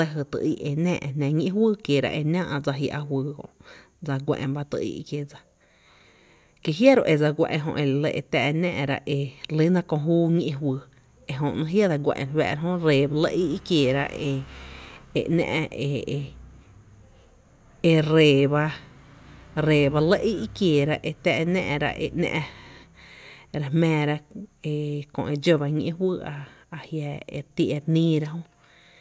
lɇ jy ty í’ e náá’ra jná ñí’ fyy kieera e náá’ dsa jia’ juyy kö’, dsa guá’n ba tý í’ kiéé’ dsa ki jia’ ro e dse guá’n jö ere lyna köö júú ñí’ fyy ejö ‘néé’ jia’ dse guá’n ree ba lɇ e jö i’i kieera e ‘ná’ e ree ba e ‘ná’ re jmⱥⱥra köö e dxó ba ñi’ fyy kieera a jia’ e re ti re níí ra jö